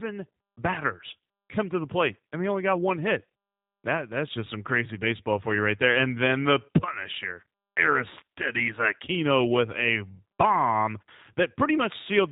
batters come to the plate, and they only got one hit. That That's just some crazy baseball for you right there. And then the Punisher, Aristides Aquino, with a bomb that pretty much sealed